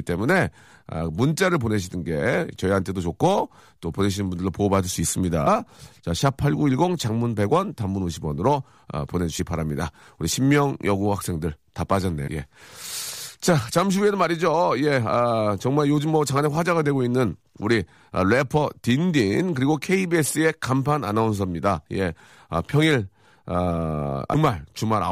때문에 아, 문자를 보내시는 게 저희한테도 좋고 또 보내시는 분들로 보호받을 수 있습니다. 자, 샵 8910 장문 100원, 단문 50원으로 아, 보내주시기 바랍니다. 우리 신명 여고 학생들 다 빠졌네요. 예. 자, 잠시 후에는 말이죠. 예, 아, 정말 요즘 뭐장안에 화제가 되고 있는 우리 아, 래퍼 딘딘 그리고 KBS의 간판 아나운서입니다. 예, 아, 평일 아, 주말, 주말